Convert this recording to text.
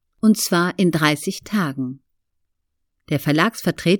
und zwar in 30 Tagen. Der Verlagsvertreter